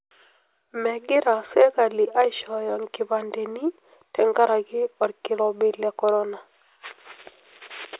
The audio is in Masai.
Megira serkali aishooyo nkipandeni tenkaraki olkirobi le korona.